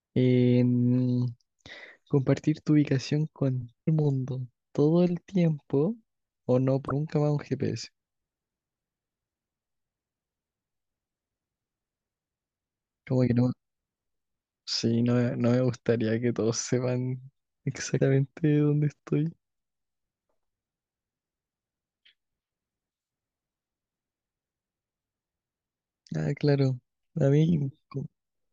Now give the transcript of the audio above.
En compartir tu ubicación con mundo, todo el tiempo, o no poder nunca más un GPS. Como que no, sí, no, me- no me gustaría que todos sepan exactamente dónde estoy. Ah, claro. A mí, co-